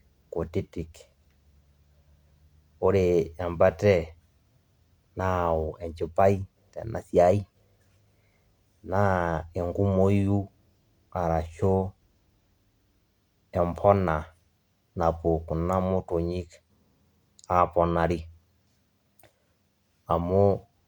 kutitik ore enda na echipae tenasiai na enkumoi arashu empona napuo kuna motonyik aponari amu